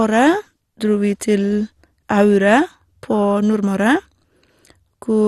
Åre dro vi til Aure på Nordmøre,